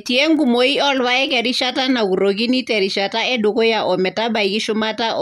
Etii enkumoi oorpaek erishata nakurokini te rishata e dukuya o metabaiki shumata